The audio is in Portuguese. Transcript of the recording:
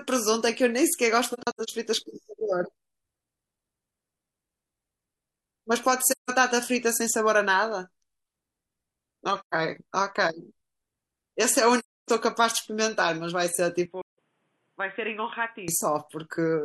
de presunto, é que eu nem sequer gosto de batatas fritas com sabor. Mas pode ser batata frita sem sabor a nada? Ok, ok. Esse é o único sou capaz de experimentar, mas vai ser tipo. Vai ser em honra a ti só, porque